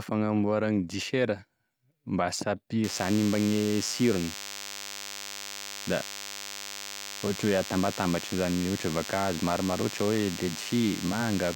fagnamborany disera mba sy ampy animba gne sirony ohatra hoe hatambatambatry izany ohatra vakazo maromaro, ohatra hoe ledisy, manga,